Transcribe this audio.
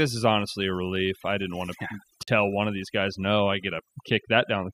This is honestly a relief. I didn't want to yeah. tell one of these guys no. I get to kick that down the